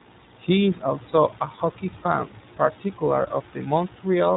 He is also a hockey fan, particularly of the Montreal